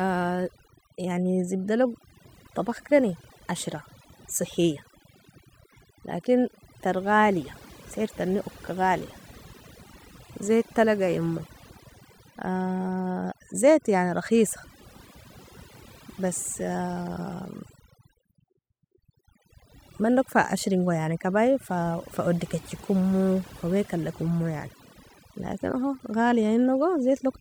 yani zibdalog tabakhkani ashra sihiya, lakin tar galia siertani koa galia, zeitalagaimo zeit yani rakhisa, bas manog fa ashringo yani kabi fa odikajekomo fa weka alakomo yani lakin galiainogo zeitlog